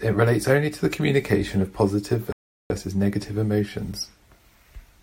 it relates only to the communication of positive versus negative emotions.